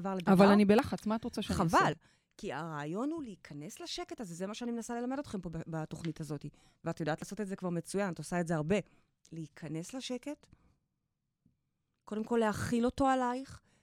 לדבר? אבל אני בלחץ, מה את רוצה שאני אעשה? חבל, עושה? כי הרעיון הוא להיכנס לשקט הזה, זה מה שאני מנסה ללמד אתכם פה בתוכנית הזאת. ואת יודעת לעשות את זה כבר מצוין, את עושה את זה הרבה. להיכנס לשקט, קודם כל להכיל אותו עלייך,